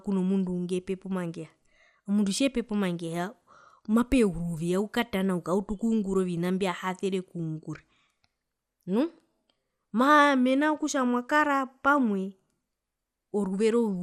puno mundu ngupepa omangeha omundu tjepepa omangeha mapeya ouruviwe aukatanauka autu okungura ovina mbihasere nu, mana mena rokutja mwakara pamwe oruveze